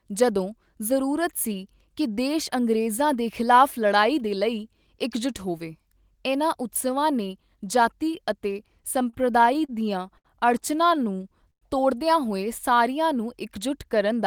ਜਦੋਂ ਜ਼ਰੂਰਤ ਸੀ ਕਿ ਦੇਸ਼ ਅੰਗਰੇਜ਼ਾਂ ਦੇ ਖ਼ਿਲਾਫ਼ ਲੜਾਈ ਦੇ ਲਈ ਇੱਕਜੁਟ ਹੋਵੇ, ਇਨ੍ਹਾਂ ਉਤਸਵਾਂ ਨੇ ਜਾਤੀ ਅਤੇ ਸੰਪ੍ਰਦਾਇ ਦੀਆਂ ਅੜਚਨਾਂ ਨੂੰ ਤੋੜਦਿਆਂ ਹੋਇਆਂ ਸਾਰਿਆਂ ਨੂੰ ਇੱਕਜੁਟ ਕਰਨ